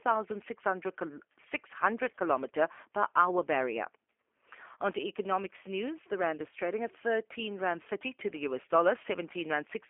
1,600 kilometer per hour barrier. On to economics news. The rand is trading at 13 rand 30 to the US dollar, 17 rand